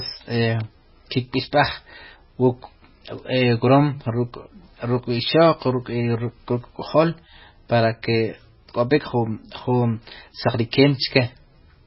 kekpixb'aj wuk wrom ruk'wu ixoq ruk' kuk' kk'jol para ke kk'b'ik jun saqrikeem chke.